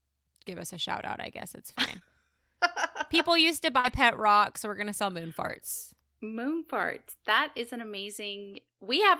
give us a shout out. I guess it's fine. People used to buy pet rocks, so we're gonna sell moon farts. Moon farts. That is an amazing. We have